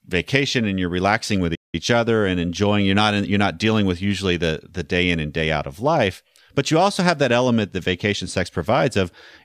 vacation and you're relaxing with each other and enjoying you're not in, you're not dealing with usually the the day in and day out of life but you also have that element that vacation sex provides of